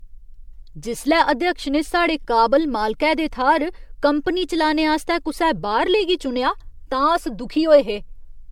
जिसलै अध्यक्ष ने साढ़े काबल मालकै दे थाह्‌र कंपनी चलाने आस्तै कुसै बाह्‌रले गी चुनेआ तां अस दुखी होए हे।